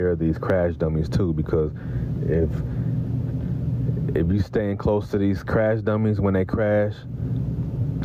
of these crash dummies too, because if if you staying close to these crash dummies when they crash,